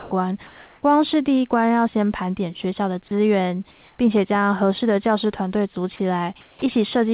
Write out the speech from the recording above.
关。光是第一关，要先盘点学校的资源，并且将合适的教师团队组起来，一起设计